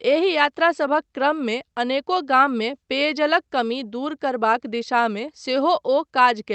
एहि यात्रा सभक क्रममे अनेको गाममे पेयजलक कमी दूर करबाक दिशामे सेहो ओ काज